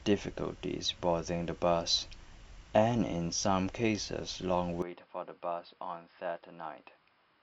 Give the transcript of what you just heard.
difficulty boarding the bus and in some cases long wait for the bus on that night